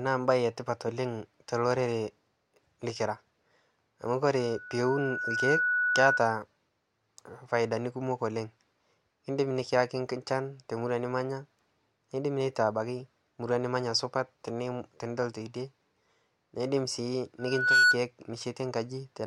naa mbai etipat oleng tolorere likira amu kore piwun lkeek keata faidani kumok oleng indim nikiyaki nchan te murua nimanya indim neitaa abaki murua nimanya supat tinidol teidie neidim sii nikincho nkeek nishetie nkaji